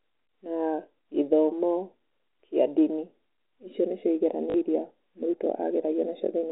na gĩthomo kĩa ndini, icio nĩcio igeranio irĩa mũrutwo ageragio nacio thĩiniĩ